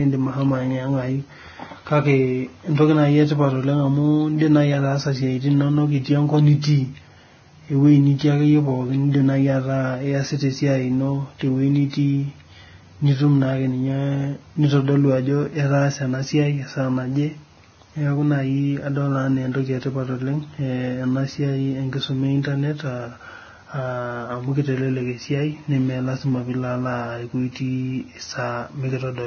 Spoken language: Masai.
niindim ashomo aieng'eng'ai, kake entoki naii etipat oleng amuu indim naii ataasa siatin inono itii enkop nitii, eweji nitii ake iyie pookin niindim nai ataa iesiata esiaii ino te weji nitii, nitum naake ninye, neitodolu etaase ena siai esaa naje, neaku naaii adol enaa entoki etipat oleng ena siaii enkisuma e interbent amu keitelelek esiai nemee lasima piilo aaku itii saa pikitodoli.